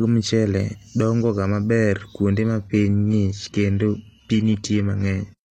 mchele dongoga maber kuonde ma piny ng'ich kendo pi nitie mang'eny.